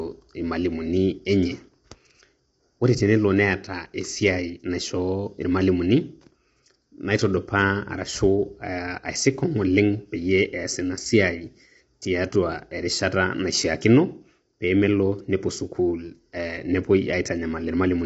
imalimuni enye. Ore tenelo neeta esiai naishoo irmalimuni, naitudupaa arashu aah aisikong' oleng' peyie ees ina siai tiatua erishata naishiakino peemelo nepuo sukuul eeh nepuo aitanyamal ilmalimuni